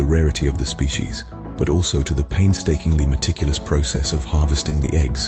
rarity of the species, but also to the painstakingly meticulous process of harvesting the eggs.